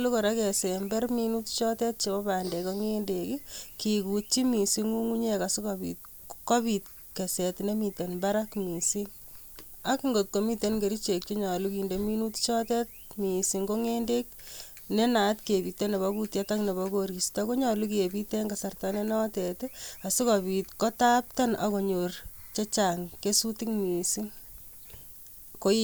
kora kesember minut chotet chebo bandek ak ngendek ii, kigutyi mising ngungunyek asigopit kopit keset nemiten barak mising ak ngotkomiten kerichek che nyalu kinde minutik chotet, mising ko ngendek ne naat kepiten nebo kutiet ak nebo koristo konyalu kepit eng kasarta ne notet asigopit kotapten ak konyor chechang kesutik mising,